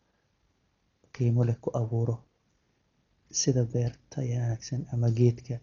gimaa leh kuawuro, sidja berta wanagsan ama geedka,